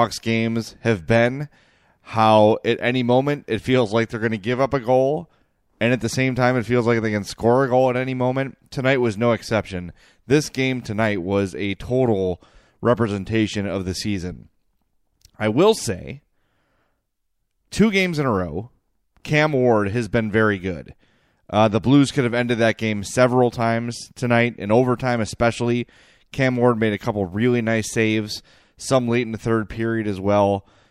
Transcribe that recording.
games have been. How at any moment it feels like they're going to give up a goal, and at the same time it feels like they can score a goal at any moment. Tonight was no exception. This game tonight was a total representation of the season. I will say, two games in a row, Cam Ward has been very good. Uh, the Blues could have ended that game several times tonight, in overtime especially. Cam Ward made a couple really nice saves, some late in the third period as well.